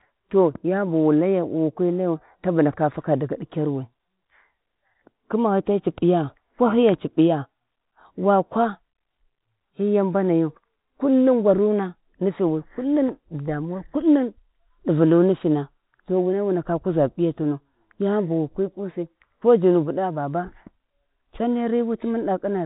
To yani bu layi wu kwi kayan taba ndaka faka di kyadiwi daga di kyarwi to khimahiyi a p'iya kwahiyai ci p'iya wa kwa hi yau mbanayu, kullum ngwarun nifiwi kullum danuwai kullum di Vulu aifiyina, to wu nai wu ndaka kuʒa p'iyatinu yani bawu kwi p'usi ko jinnu bu dava baba can neri wuti munda ƙina